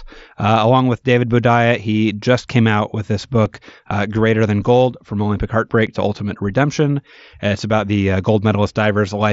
Uh, along with David Boudia, he just came out with this book, uh, Greater Than Gold From Olympic Heartbreak to Ultimate Redemption. It's about the uh, gold medalist diver's life